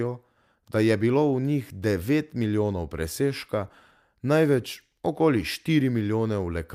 da je bilo v njih devet milijonov presežka, največ, okoli štiri milijone, v